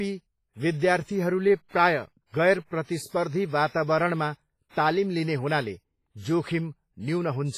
विद्यार्थीहरूले प्रायः गैर प्रतिस्पर्धी वातावरणमा तालिम लिने हुनाले, जोखिम न्यून हुन्छ।